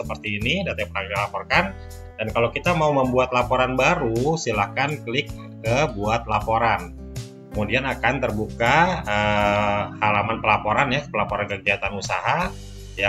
seperti ini, data yang pernah kita laporkan. Dan kalau kita mau membuat laporan baru, silakan klik ke buat laporan. Kemudian akan terbuka uh, halaman pelaporan ya, pelaporan kegiatan usaha yang